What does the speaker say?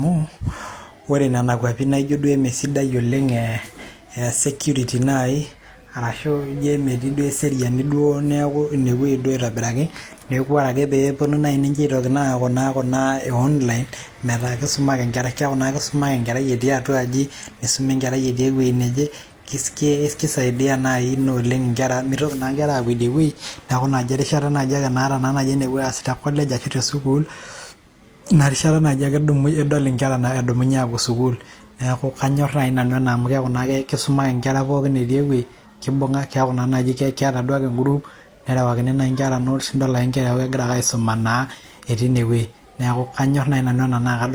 amu, ore Nena kuapi naaijo duo emesidai oleng ee security naaji arashu ijo emetii duo eseriani duo neeku ine wueji duo aitobiraki, neeku ore ake pee puonu ninche aaku naa Kuna e online metaa kisuma ake nkera kisuma ake enkerai etii atua, aji nisuma enkerai etii ewuei neje. kisaidia naaji Ina nkera amu mintoki naa nkera aapuo idie wueji. neeku naa naji erishata naaji napuo aas naa enepuo aas te college ashu te sukuul. ina erishata naaji ake idol nkera naa edumunye aapuo sukuul. neeku kaanyor naai nanu ena amu keeku kisuma ake nkera pookin etii ewuei. kibung'a keeku keeta ake e group nerewakini naaji nkera notes idol ake nkera egira aaku keisuma naa etii ine wueji neeku kaanyor naai nanu ena naa kadol